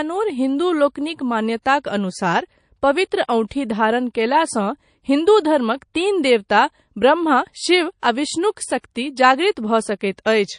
पय्यानूर हिन्दूलोकनिक मान्यताक अनुसार, पवित्र औँठी धारण कयलासँ हिन्दू धर्मक तीन देवता, ब्रह्मा, शिव आ विष्णुक शक्ति जागृत भऽ सकैत अछि।